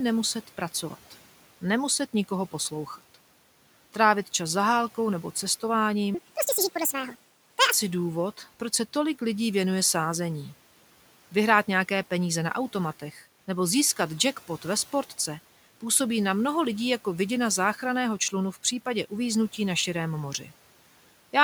nemuset pracovat. Nemuset nikoho poslouchat. Trávit čas zahálkou nebo cestováním, prostě si žít podle svého – to je asi důvod, proč se tolik lidí věnuje sázení. Vyhrát nějaké peníze na automatech nebo získat jackpot ve sportce působí na mnoho lidí jako viděna záchraného člunu v případě uvíznutí na širém moři. Já